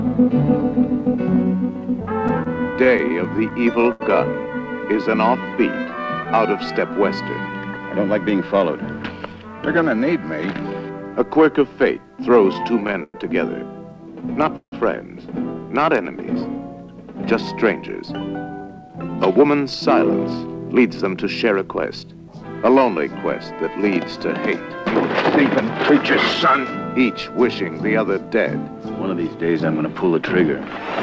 Day of the Evil Gun is an offbeat, out-of-step western. I don't like being followed. They're gonna need me. A quirk of fate throws two men together. Not friends, not enemies, just strangers. A woman's silence leads them to share a quest, a lonely quest that leads to hate. You thieving preacher's son! Each wishing the other dead. One of these days I'm gonna pull the trigger.